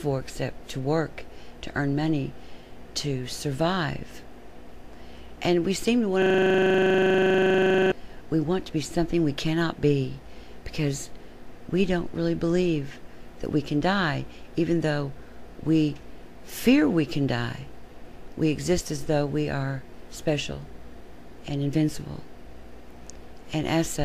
for except to work, to earn money, to survive. And we seem to want we want to be something we cannot be because we don't really believe that we can die, even though we fear we can die. We exist as though we are special and invincible. And as